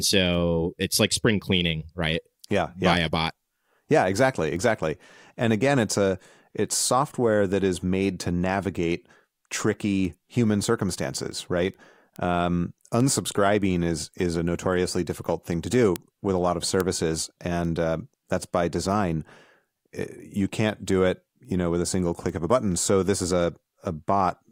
so it's like spring cleaning, right? Yeah, yeah. By a bot. Yeah, exactly, exactly. And again, it's a it's software that is made to navigate tricky human circumstances, right? Um, unsubscribing is is a notoriously difficult thing to do with a lot of services, and uh, that's by design. Eh, you can't do it, you know, with a single click of a button. So this is a a bot